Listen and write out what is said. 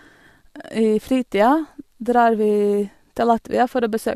I fritida drar vi til Latvia for å besøke